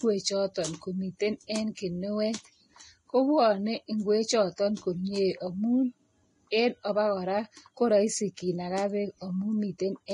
ingwek choton komitwn en kinuet. kobwonei ingechutok komie amun en abokora korahisi kinaga bek amun miten